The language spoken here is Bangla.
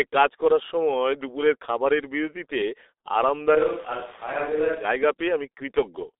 কাজ করার সময় দুপুরের খাবারের বিরতিতে আরামদায়ক আর ছায়াঘেরা জায়গা পেয়ে আমি কৃতজ্ঞ।